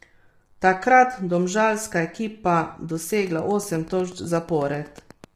Takrat domžalska ekipa dosegla osem točk zapored.